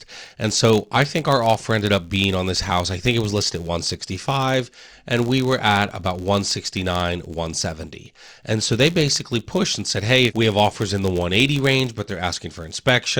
And so I think our offer ended up being on this house. I think it was listed at 165 and we were at about 169, 170. And so they basically pushed and said, "Hey, we have offers in the 180 range, but they're asking for inspection,